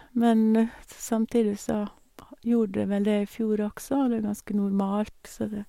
Men s samtidig så gjorde det vel det i fjor også, og det er ganske normalt, så det...